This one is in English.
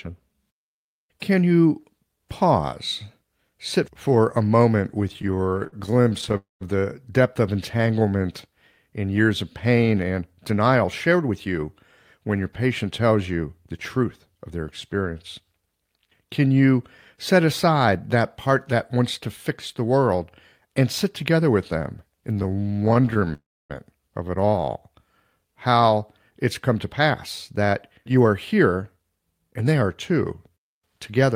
Can you pause, sit for a moment with your glimpse of the depth of entanglement in years of pain and denial shared with you when your patient tells you the truth of their experience? Can you set aside that part that wants to fix the world and sit together with them in the wonderment of it all? How it's come to pass that you are here and they are too, together,